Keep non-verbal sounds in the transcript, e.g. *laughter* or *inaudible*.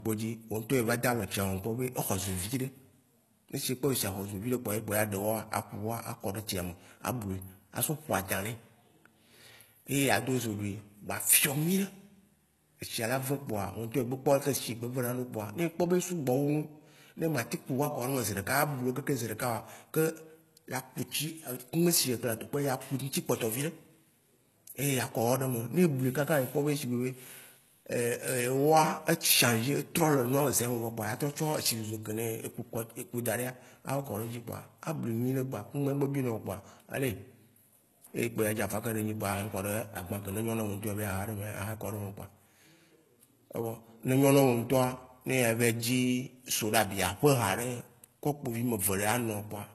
adokpodzi, wo ŋ'tɔ eva dalɔ tsia me e kpɔbe exɔzo viɖe, ne tsia e kpɔ be tsia xɔzo viɖe ɖe kpo aɖewo a ku wɔa a kɔɖe tsiame a blui a sɔ ƒo adã nɛ. Ye a do zo doe ba fiɔ nyiɖe. Etsia la ve kpoa, wo ŋtɔ egbe kpɔ le tsi vena ɖo kpoa; ne ekpɔ be e sugbɔ wunu ye ma teŋ ku wɔa kɔɖe me zeɖeka a blu wo kekeŋ zeɖekaoa, ke a ku tsi, kumɛ si ke le adokpoadzi a ku ŋtsi kpɔtɔ viɖe eye a kɔ wɔ ɖe me. Ne e blui kaka e kpɔ shigbe be *hesitation* ewɔa e change e trɔ le nuame le zea me kpoa a trɔ tsɔ etsi zozo ke eku kpɔ, e ku daɖɛa a kɔ kɔɖedzi kpoa a blui nyuiɖe kpoa, kumɛa gbe bi nawo kpo ale, Ye kpo a dzi afakɛ ɖe ŋtsi kpoa a hɛ kɔɖe agbã ke ne nyɔ na wo ŋtɔ o be ya ha ɖe me aha kɔɖe me kpoa evɔ. Ne enyɔ ne wo ŋtɔa, ne ava yi dzi soɖabi aƒeha ɖe kɔpovi ameve ɖe a nu kpoa,